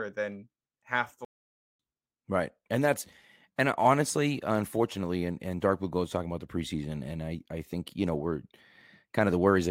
than half the Right. And that's and uh, honestly, unfortunately, and, and Dark Blue Gold is talking about the preseason, and I, I think, you know, we're kind of the worries that